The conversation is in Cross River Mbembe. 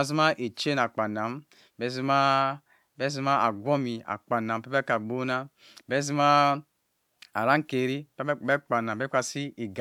atima echen akpnem peh mah atima agwomi akpanem pah beh kah agbonah beh etima arenkeri beh kpanem beh kwa asi